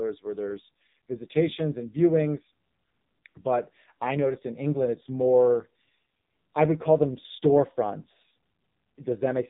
where there's visitations and viewings. But I noticed in England, it's more. I would call them storefronts. Does that make